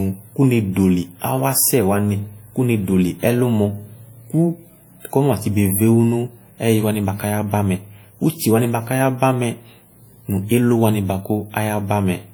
kvne dodi awʋ asɛ wani kone doli ɛlʋmɔ kʋ kɔ famatsi beveur nʋ ɛyi wani kayaba mɛ ʋtsi wani ba kayaba mɛ nʋ ilʋ wani bakayaba mɛ